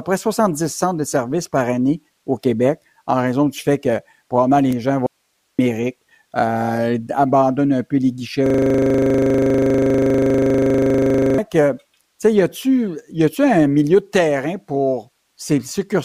près 70 centres de services par année au Québec en raison du fait que probablement les gens vont numérique, euh, abandonnent un peu les guichets que, tu sais, y a-tu, y a-tu un milieu de terrain pour ces succursales-là